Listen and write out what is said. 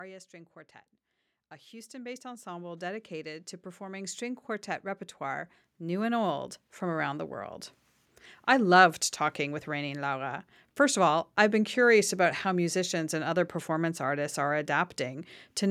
Carya String Quartet, a Houston based ensemble dedicated to performing string quartet repertoire, new and old, from around the world. I loved talking with Rainey and Laura. First of all, I've been curious about how musicians and other performance artists are adapting to